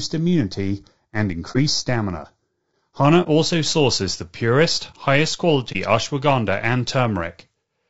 immunity, and increase stamina. Hanah also sources the purest, highest quality ashwagandha and turmeric.